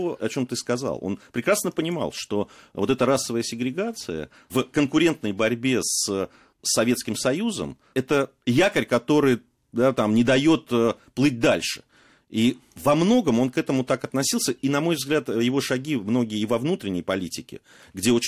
о чем ты сказал. Он прекрасно понимал, что вот эта расовая сегрегация в конкурентной борьбе с Советским Союзом, это якорь, который да, там, не дает э, плыть дальше. И во многом он к этому так относился, и, на мой взгляд, его шаги многие и во внутренней политике, где очень